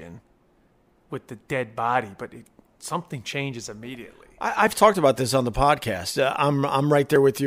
with the dead body, but it, something changes immediately. I, have talked about this on the podcast. Uh, I'm I'm right there with you